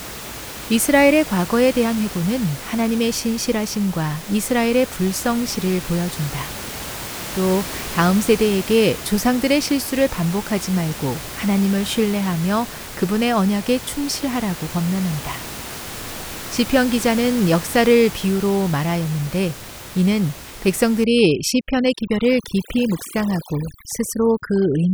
이스라엘의 과거에 대한 회고는 하나님의 신실하심과 이스라엘의 불성실을 보여준다. 또 다음 세대에게 조상들의 실수를 반복하지 말고 하나님을 신뢰하며 그분의 언약에 충실하라고 권면한다. 시편 기자는 역사를 비유로 말하였는데 이는 백성들이 시편의 기별을 깊이 묵상하고 스스로 그